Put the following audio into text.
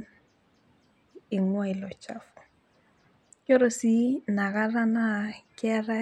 ingwaa ilochafu ,yiolo sii inakata naa keetae